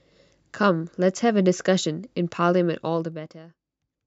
come let's have A discussion in parliament all the better